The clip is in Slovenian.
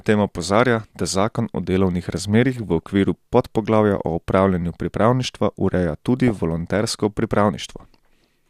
medtem opozarja, da zakon o delovnih razmerjih v okviru podpoglavja o opravljanju pripravništva ureja tudi volontersko pripravništvo.